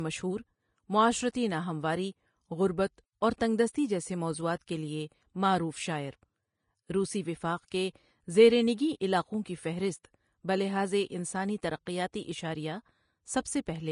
مشہور، معاشرتی ناہمواری، غربت اور تنگدستی جیسے موضوعات کے لئے معروف شاعر ؔؔ روسی وفاق کے زیر نگین علاقں کی فہرست بلحاظ انسانی ترقیاتی اشاریہ سب سے پہلے